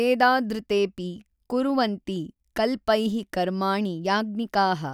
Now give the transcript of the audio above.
ವೇದಾದೃತೇsಪಿ ಕುರ್ವನ್ತಿ ಕಲ್ಪೈಃ ಕರ್ಮಾಣಿ ಯಾಜ್ಞಿಕಾಃ